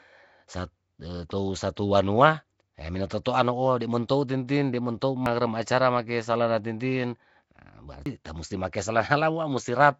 tou satu wanua hee minototoan no de' mentou tintin de mentou mauren acara salana tintin berarti tamusti make selahala wa musti rapih.